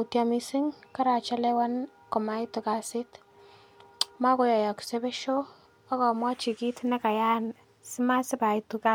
mutyo mising karachelewan komaitu kasit, makoyookse besho. Ak amwochi kiit ne kayaan simasib aitu